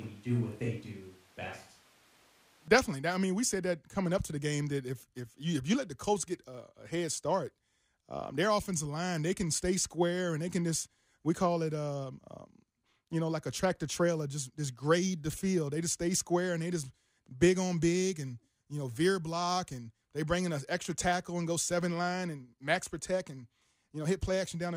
do what they do best Definitely. I mean, we said that coming up to the game that if if you if you let the Colts get a, a head start, um, their offensive line they can stay square and they can just we call it um, um, you know like a tractor trailer just just grade the field. They just stay square and they just big on big and you know veer block and they bring in an extra tackle and go seven line and max protect and you know hit play action down the